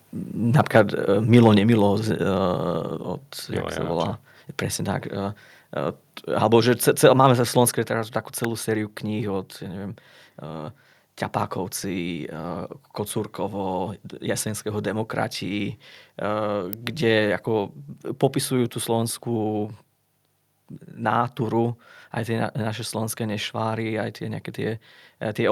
napríklad eh, Milo, nemilo eh, od, jak sa volá, čo? Presne tak. Eh, eh, alebo že cel, máme za Slovenské teraz takú celú sériu kníh od, ja neviem, eh, Ťapákovci, Kocúrkovo, Jesenského demokrati, kde ako popisujú tú slovenskú náturu, aj tie naše slovenské nešváry, aj tie nejaké tie, tie